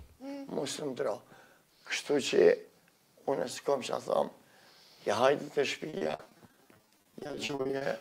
mos më dra. Kështu që unë së kom që a thamë, ja hajtë të shpija, ja gjoje.